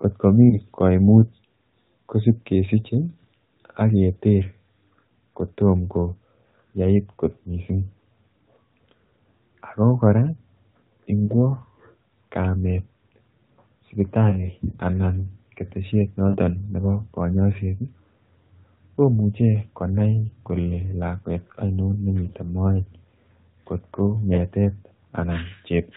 kot komii koimut kosip kesiche ak keter kotko yait kot missing ako koraa ngwo kamet sipitali anan ketesiet noton nebo konyoiset ii komuche konai kole lakwet oinon nemiten moet kotko ngetet anan chepto